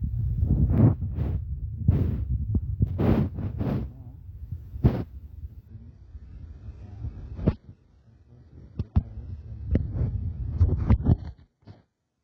nekesi tinidol tolchamba